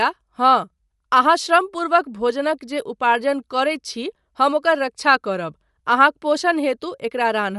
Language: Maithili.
हाँ, अहाँ श्रमपूर्वक भोजनक जे उपार्जन करैत छी हम ओकर रक्षा करब, अहाँक पोषण हेतु एकरा रान्हब।